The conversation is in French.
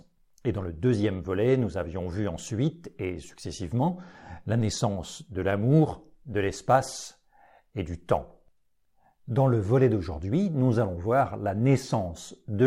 Et dans le deuxième volet, nous avions vu ensuite et successivement la naissance de l'amour, de l'espace et du temps. Dans le volet d'aujourd'hui, nous allons voir la naissance de